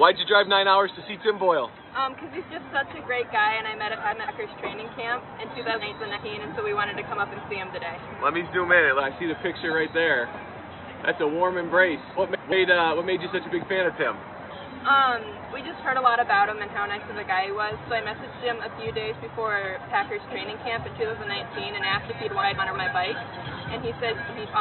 Why'd you drive nine hours to see Tim Boyle? Um, because he's just such a great guy, and I met him at Packers training camp in 2019, and so we wanted to come up and see him today. Let me zoom in. I see the picture right there. That's a warm embrace. What made uh, what made you such a big fan of Tim? Um, we just heard a lot about him and how nice of a guy he was, so I messaged him a few days before Packers training camp in 2019 and asked if he'd want to ride my bike he said he'd